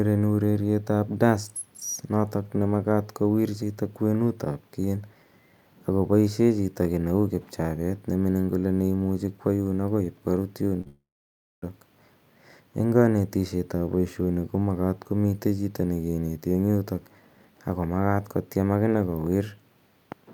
urereni ureriet ap dats notok ne makat kowir chito kwenuut ap kiin ako paishe chito ki ne kipchapet ne mining' ne imuchi kwa yun akoi ipkorut yundo. Eng' kanetisiet ap poishoni ko makat ko mitei chito ne kineti en yotok ako makat kotiem akine kowir.